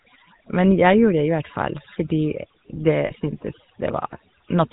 Men jeg gjorde det i hvert fall fordi det syntes det var